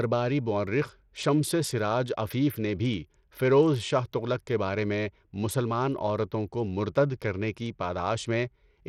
درباری مورخ شمسِ سراج عفیف نے بھی فیروز شاہ تغلق کے بارے میں مسلمان عورتوں کو مرتد کرنے کی پاداش میں